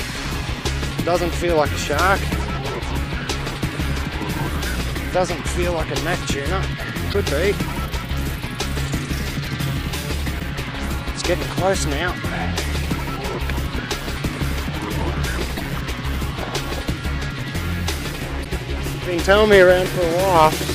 Doesn't feel like a shark. Doesn't feel like a mack tuna. Could be. It's getting close now. Been telling me around for a while.